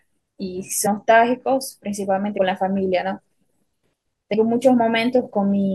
y son nostálgicos, principalmente con la familia, ¿no? Tengo muchos momentos con mi